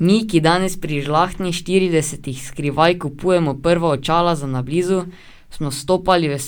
Mi, ki danes pri žlahtnih štiridesetih skrivaj kupujemo prva očala za na blizu, smo vstopali v